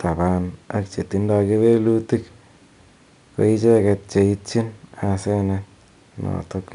kikitapan ak che tindoi kewelutik ko icheket che itchin asenet notok